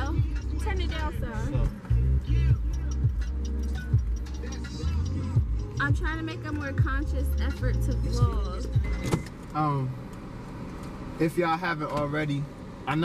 Turn it down some. I'm trying to make a more conscious effort to vlog. Um, if y'all haven't already, I know